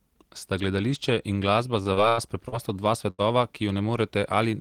Sta gledališče in glasba za vas preprosto dva svetova, ki ju ne morete ali